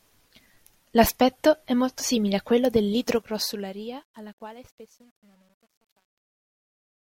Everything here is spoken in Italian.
L'aspetto è molto simile a quello dell'idrogrossularia alla quale è spesso intimamente associata.